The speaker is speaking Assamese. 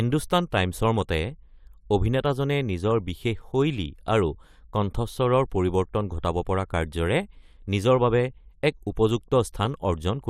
হিন্দুস্তান টাইমছৰ মতে, "অভিনেতাজনে নিজৰ বিশেষ শৈলী আৰু কণ্ঠস্বৰৰ পৰিৱৰ্তন ঘটাব পৰা কাৰ্য্যৰে নিজৰ বাবে এক উপযুক্ত স্থান অৰ্জন